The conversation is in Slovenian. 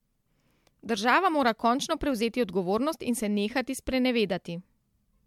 Država mora končno prevzeti odgovornost in se nehati sprenevedati.